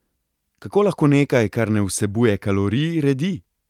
Kako lahko nekaj, kar ne vsebuje kalorij, redi?